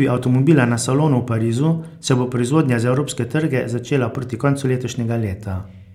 avtomobila na salonu v Parizu se bo proizvodnja za evropske trge začela proti koncu letošnjega leta.